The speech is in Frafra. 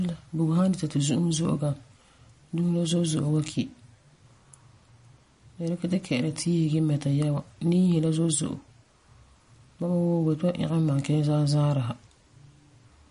bugum san dita ti zu'usi la zo'e gaŋɛ, ba wan ki. Le dikɛ tun kɛ'ɛri tiisi gee mɛta yɛ'a wa, niisi la zo'e zo'e, bama woo ba yeti ba maalon ɛgɛ mɛ ki zazaarɛ sa.